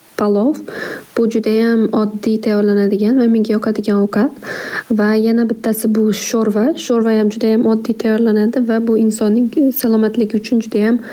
palov bu judayam oddiy tayorlanadigan va menga yoqadigan ovqat. Va yana bittasi bu sho'rva, sho'rvayam judayam oddiy tayorlanadi va bu insonnning salomatligi uchun judayam